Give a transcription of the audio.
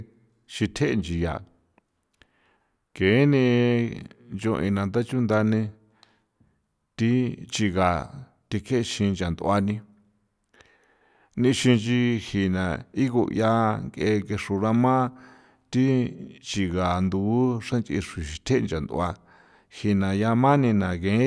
xithje nchi ya kene nchue na tha chunthani thi chiga thekexin ncha nth'uani nixin nchin jina igu 'ia ng'e xru rama thi chiga ndu'u xran nch'i xuxithe' ncha nt'ua jina ya mani na